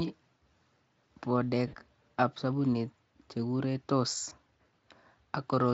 podeek ab sabunit chegikureToss ak